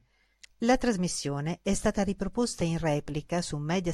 La trasmissione è stata riproposta in replica su Mediaset